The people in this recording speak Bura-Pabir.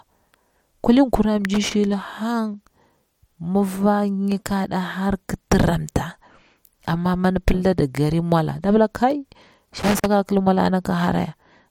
Kulin kura mji shili hang mufa nika ɗa har ki tiramta, amma mi di pillada garir mwala da pila kai, shang saka kil mwala na ki hara ya,